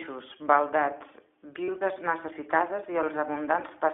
baldats, viudes necessitades i els abundants